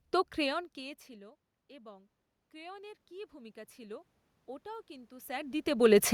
তো ক্রেওণ কে ছিল এবং ক্রেওণের কী ভূমিকা ছিল ওটাও কিন্তু স্যার দিতে বলেছেন